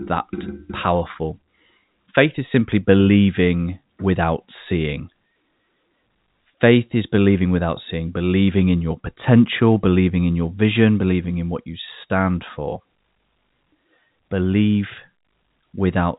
that powerful. Faith is simply believing without seeing. Faith is believing without seeing, believing in your potential, believing in your vision, believing in what you stand for. Believe without